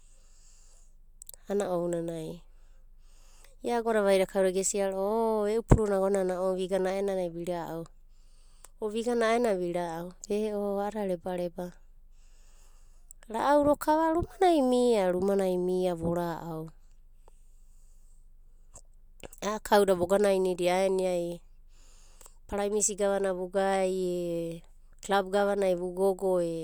A'ana ounanai ia agoda vaida kauda gesia ro'ava o e'u puruna agonana ounanai vigana a'aenanai vira'au o vigana a'aenanai vira'au. Ve'o a'ada rebareba ra'auda okava rumanai mia rumanai mia vo ra'au. A'a kauda voganainidia aeniai paraimisi gavana vugai e klab gavanai vugogo e